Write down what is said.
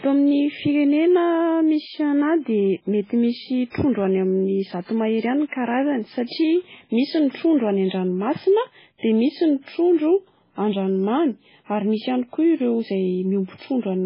Eto amin'ny firenena misy anah de mety misy trondro any amin'ny zato mahery any ny karazany. Satria misy ny trondro any andranomasina, de misy ny trondro andranomamy ary misy ihany koa ireo izay miompy trondro